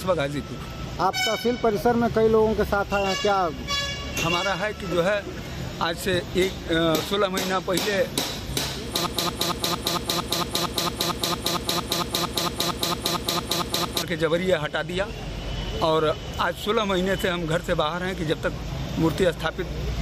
कस्बा गाजीपुर आप तहसील परिसर में कई लोगों के साथ आए हैं क्या हमारा है कि जो है आज से एक सोलह महीना पहले हमारे करके जबरिया हटा दिया और आज सोलह महीने से हम घर से बाहर हैं कि जब तक मूर्ति स्थापित